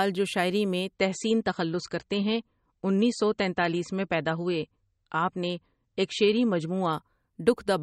جو شاعری میں تحسین تخلص کرتے ہیں انیس سو تینتالیس میں پیدا ہوئے آپ نے ایک شعری مجموعہ ڈکھ دا